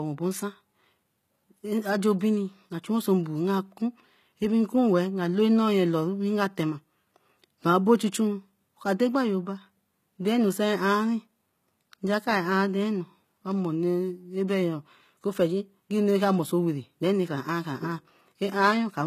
boonsan, ade obina na kun, kun well, nka looy nnoi ye looru anga tema nah bo chu chun, denu sey ahn, njakar ahn denu. Omo nee ebeyo kofiegin gree wen sai wen so oweree kra ahn, kra ahn. E ahn ka